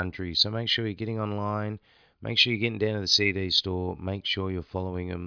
country. So make sure you're getting online. Make sure you're getting down to the CD store. Make sure you're following them